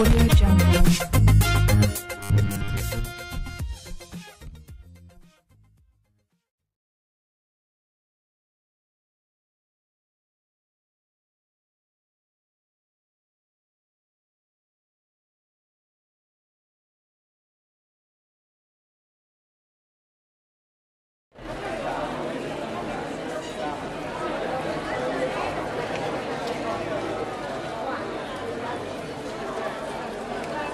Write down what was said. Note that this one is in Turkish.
Jungle.